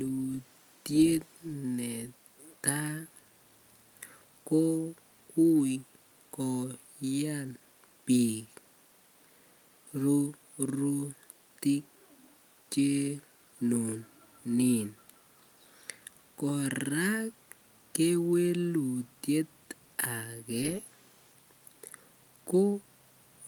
netaa ko uii koyan biik rurutik chenunin kora kewelutiet akee ko